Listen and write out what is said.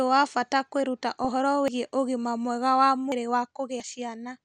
wa bata kwĩruta ũhoro wĩgiĩ ũgima mwega wa mwĩrĩ wa kũgĩa ciana.